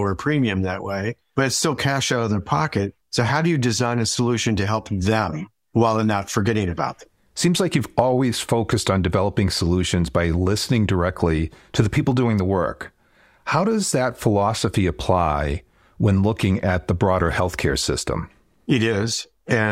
premium that way, but it's still cash out of their pocket so, how do you design a solution to help them while not forgetting about them? Seems like you've always focused on developing solutions by listening directly to the people doing the work. How does that philosophy apply when looking at the broader healthcare system? It is.